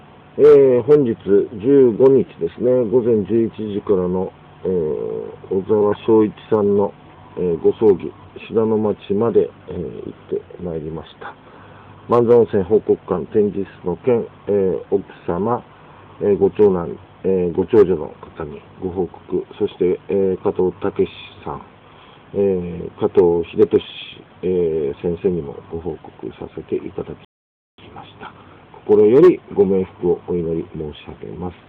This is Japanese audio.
えー、本日15日ですね、午前11時からの、えー、小沢昭一さんの、えー、ご葬儀、田の町まで、え行ってまいりました。万座温泉報告館展示室の件、え奥様、えご長男、えご長女の方にご報告、そして、え加藤武さん、え加藤秀俊、え先生にもご報告させていただきました。心よりご冥福をお祈り申し上げます。